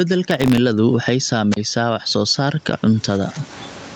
Isbeddelka cimiladu waxay saamaysaa wax soo saarka cuntada.